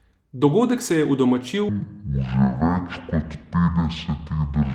Dogodek se je udomačil v že več kot petdesetih